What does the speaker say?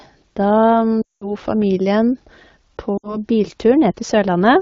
Da familien på biltur ned til Sørlandet.